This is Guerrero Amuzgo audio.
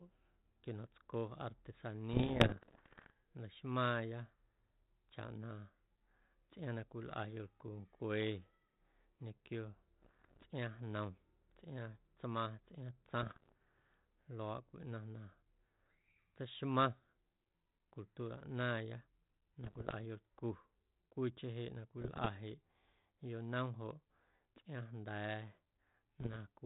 quio ñomtsco artesanía laxmaaⁿya chaꞌ na tsꞌiaaⁿ na cwilꞌa yolcuncwe ñequio tsꞌiaaⁿjnom, tsꞌiaaⁿ tsmaⁿ, tsꞌiaaⁿ tsaⁿ luaaꞌ cwii ꞌnaⁿ na tseixmaⁿ cultura ꞌnaaⁿya na cwilꞌa yolcu, cwiicheⁿ jeꞌ na cwilꞌa jeꞌ yonom joꞌ tsꞌiaaⁿjnda̱a̱ na